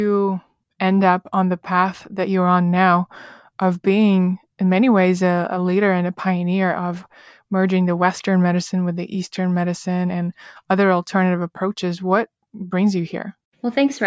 you end up on the path that you're on now of being in many ways a, a, leader and a pioneer of merging the western medicine with the eastern medicine and other alternative approaches what brings you here well thanks for